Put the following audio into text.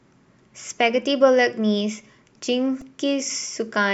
Spaghetti Bolognese Jingisukan